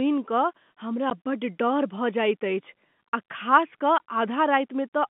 सुनि कऽ हमरा बड़ डर भऽ जाइत अछि आ खास कऽ आधा रातिमे तँ